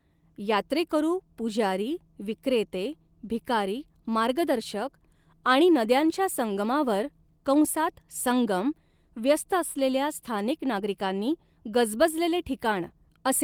'यात्रेकरू, पुजारी, विक्रेते, भिकारी, मार्गदर्शक' आणि नद्यांच्या संगमावर कंसात संगम व्यस्त असलेल्या स्थानिक नागरिकांनी गजबजलेले ठिकाण असे